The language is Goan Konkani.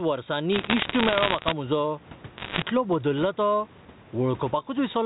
वर्सांनी इश्ट मेळ्ळो म्हाका म्हजो, कितलो बदल्ला तो, वळखुपाकूच विसल्लों